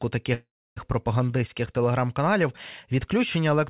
таких пропагандистських телеграм-каналів, відключення